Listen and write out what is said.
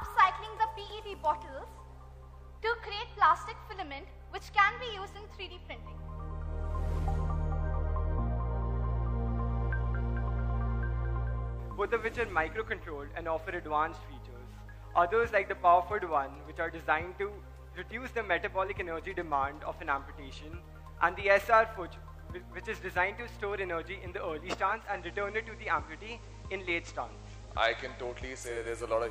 upcycling the PET bottles to create plastic filament which can be used in 3D printing. Both of which are microcontrolled and offer advanced features. Others, like the PowerFoot One, which are designed to reduce the metabolic energy demand of an amputation, and the SR foot, which is designed to store energy in the early stance and return it to the amputee in late stance. I can totally say there's a lot of